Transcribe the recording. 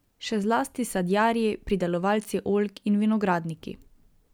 Še zlasti sadjarji, pridelovalci oljk in vinogradniki.